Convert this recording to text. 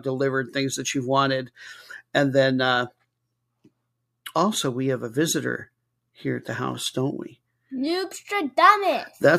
delivered things that you've wanted, and then uh, also we have a visitor here at the house, don't we? Noobstradamus. That's